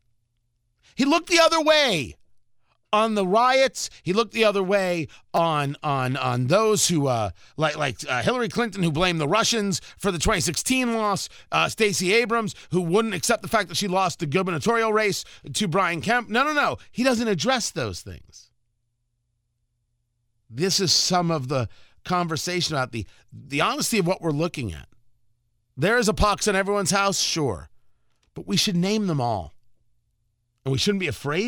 He looked the other way on the riots. He looked the other way on on on those who uh, like like uh, Hillary Clinton, who blamed the Russians for the 2016 loss. Uh, Stacey Abrams, who wouldn't accept the fact that she lost the gubernatorial race to Brian Kemp. No, no, no. He doesn't address those things. This is some of the conversation about the the honesty of what we're looking at. There is a pox in everyone's house, sure, but we should name them all. And we shouldn't be afraid